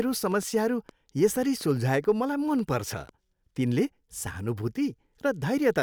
मेरो समस्याहरू यसरी सुल्झाएको मलाई मनपर्छ। तिनले सहानुभूति र धैर्यता